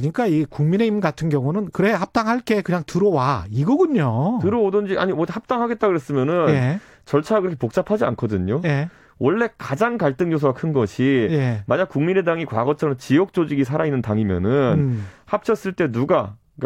그러니까 이 국민의힘 같은 경우는 그래 합당할게 그냥 들어와 이거군요. 들어오든지 아니 뭐 합당하겠다 그랬으면은 예. 절차가 그렇게 복잡하지 않거든요. 예. 원래 가장 갈등 요소가 큰 것이 예. 만약 국민의당이 과거처럼 지역 조직이 살아있는 당이면은 음. 합쳤을 때 누가